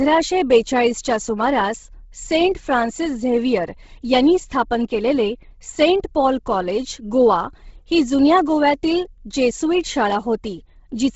पंधराशे बेचाळीसच्या सुमारास सेंट फ्रान्सिस झेवियर ह्यांनी स्थापन केलेले, सेंट पॉल कॉलेज, गोवा, ही जुन्या गोव्यातील जेसुइट शाळा होती, जिचे